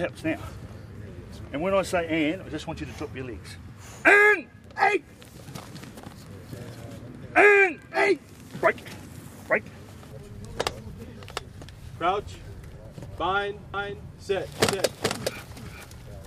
hips now. And when I say and, I just want you to drop your legs. Crouch, bind, sit.